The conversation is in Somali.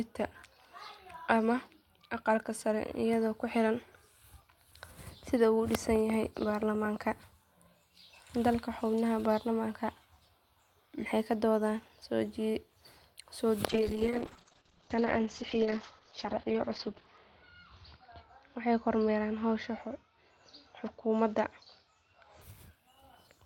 guurtida ama aqalka sare iyadoo ku xiran sida uu u dhisan yahay baarlamaanka dalka xubnaha baarlamaanka waxay ka doodaan soo jeediyaan kana ansixiyaan sharciyo cusub waxay kormeeraan howsha xukuumadda